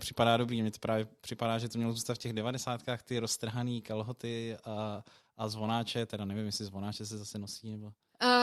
nepřipadá dobrý, mě to právě připadá, že to mělo zůstat v těch devadesátkách, ty roztrhaný kalhoty a, a zvonáče, teda nevím, jestli zvonáče se zase nosí nebo... Uh,